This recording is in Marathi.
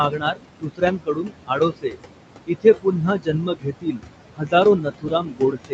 मागणार दुसऱ्यांकडून आडोसे, ईथे पून्हा जन्म घेतील हजारो नथुराम गोडसे.